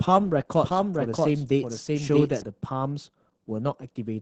pump records for the same dates show that the pumps were not activated